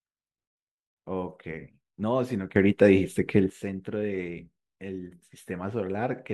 Ok. No, sino que ahorita dijiste que el centro de el sistema solar, que